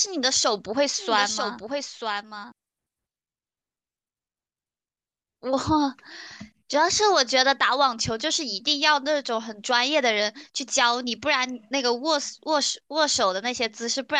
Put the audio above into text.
是你的手不会酸吗？我主要是我觉得打网球就是一定要那种很专业的人去教你，不然那个握握手握手的那些姿势，不